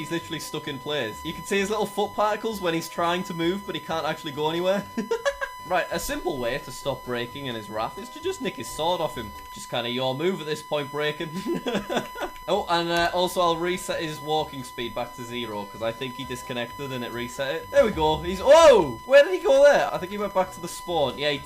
He's literally stuck in place. You can see his little foot particles when he's trying to move, but he can't actually go anywhere. Right, a simple way to stop Breaking and his wrath is to just nick his sword off him. Just kind of your move at this point, Breaking. oh, and uh, also I'll reset his walking speed back to zero because I think he disconnected and it reset it. There we go. He's... Oh! Where did he go there? I think he went back to the spawn. Yeah, he